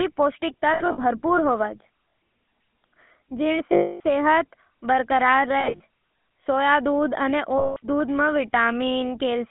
पौष्टिक तत्व भरपूर होवे, जिण से सेहत बरकार रहे। सोय दूध अने दूध में विटामिन, कैल्शियम